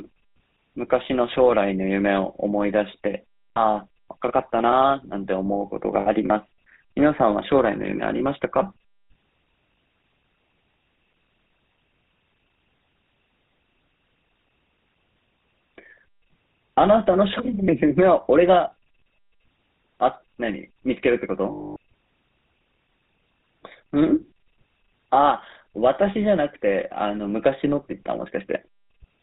昔の将来の夢を思い出して、ああ、若かったなーなんて思うことがあります。皆さんは将来の夢ありましたかあなたの将来の夢は俺があ、何見つけるってことんあ、私じゃなくて、あの、昔のって言ったもしかして。